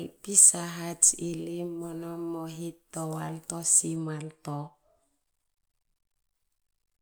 pisa. hats. ilim. monom, mohit. towal. tosi, malto